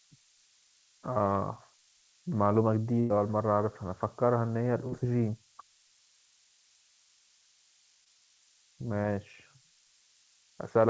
آه معلومة جديدة أول مرة أعرفها أنا أفكرها إن هي الأكسجين ماشي أسألك